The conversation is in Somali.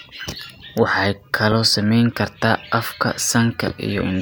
Waxay kaloo saamayn kartaa afka, sanka, iyo